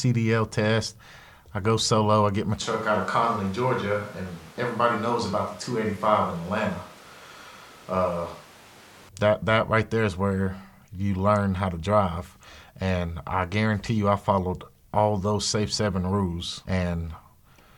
CDL test. I go solo. I get my truck out of Conley, Georgia, and everybody knows about the 285 in Atlanta. Uh, that that right there is where you learn how to drive, and I guarantee you, I followed all those safe seven rules, and